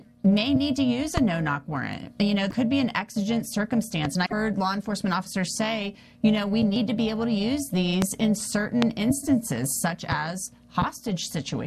may need to use a no knock warrant? You know, could be an exigent circumstance, and heard law enforcement officers say, you know, we need to be able to use these in certain instances, such as hostage